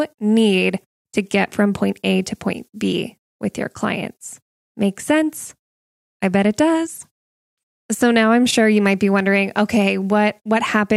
need to get from point A to point B with your clients. Makes sense? I bet it does. So now I'm sure you might be wondering, okay, what what happens